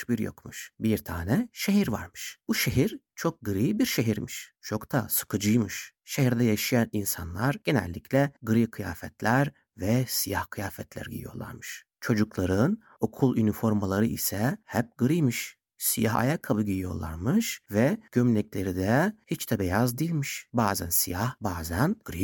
bir yokmuş. Bir tane şehir varmış. Bu şehir çok gri bir şehirmiş. Çok da sıkıcıymış. Şehirde yaşayan insanlar genellikle gri kıyafetler ve siyah kıyafetler giyiyorlarmış. Çocukların okul üniformaları ise hep griymiş siyah ayakkabı giyiyorlarmış ve gömlekleri de hiç de beyaz değilmiş. Bazen siyah, bazen gri